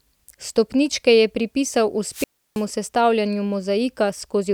Stopničke je pripisal sestavljanju mozaika skozi